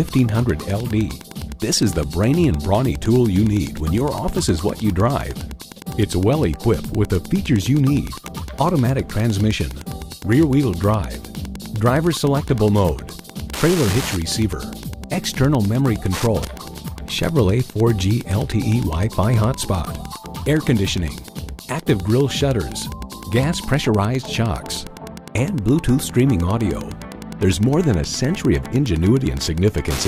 1500 LD. This is the brainy and brawny tool you need when your office is what you drive. It's well equipped with the features you need. Automatic transmission, rear wheel drive, driver selectable mode, trailer hitch receiver, external memory control, Chevrolet 4G LTE Wi-Fi hotspot, air conditioning, active grille shutters, gas pressurized shocks, and Bluetooth streaming audio. There's more than a century of ingenuity and significance